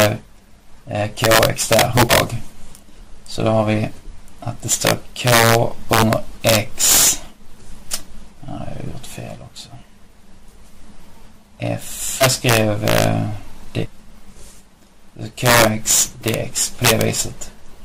eh, KX där, hopslag. Så då har vi att det står K gånger X. Nej, jag har gjort fel också. F jag skrev eh, Ja. KX, DX på det viset.